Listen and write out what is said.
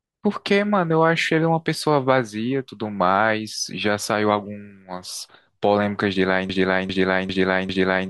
porque, mano, eu acho ele uma pessoa vazia, tudo mais. Já saiu algumas polêmicas dele aí na